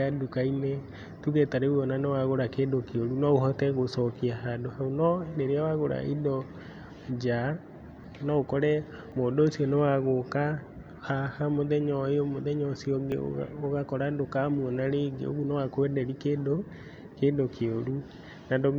nduka-inĩ, tuge ta rĩu ona nĩwagũra kĩndũ kĩũru no ũhote gũcokia handũ hau. No rĩrĩa wagũra indo nja, no ũkore mũndũ ũcio nĩ wa gũũka haha mũthenya ũyũ, mũthenya ũcio ũngĩ ũgakora ndũkamuona rĩngĩ, ũguo no akwenderi kĩndũ kĩũru na